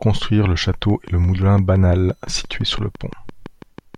reconstruire le château et le moulin banal situé sur le pont.